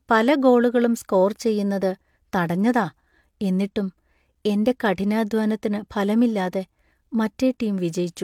പല ഗോളുകളും സ്കോർ ചെയ്യുന്നത് തടഞ്ഞതാ ,എന്നിട്ടും, എന്‍റെ കഠിനാധ്വാനത്തിനു ഫലമില്ലാതെ മറ്റേ ടീം വിജയിച്ചു.